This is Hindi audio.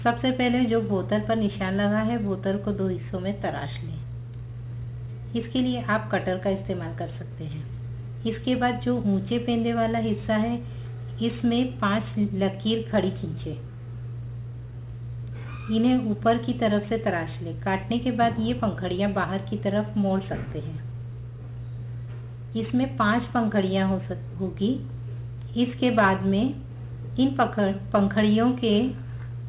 सबसे पहले जो बोतल पर निशान लगा है बोतल को दो हिस्सों में तराश लें इसके लिए आप कटर का इस्तेमाल कर सकते हैं इसके बाद जो ऊंचे पेंदे वाला हिस्सा है इसमें पांच लकीर खड़ी खींचें इन्हें ऊपर की तरफ से तराश लें काटने के बाद ये पंखड़ियाँ बाहर की तरफ मोड़ सकते हैं इसमें पांच पंखड़ियाँ हो सक होगी इसके बाद में इन पखड़ पंखड़ियों के